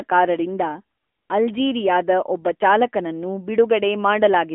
ಅಪಹರಣಕಾರರಿಂದ ಅಲ್ಜೀರಿಯಾದ ಒಬ್ಬ ಚಾಲಕನನ್ನು ಬಿಡುಗಡೆ ಮಾಡಲಾಗಿದೆ.